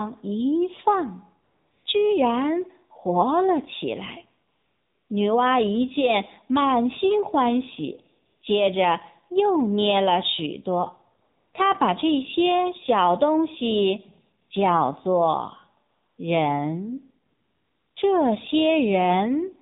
一放，居然。活了起来，女娲一见，满心欢喜。接着又捏了许多，她把这些小东西叫做人。这些人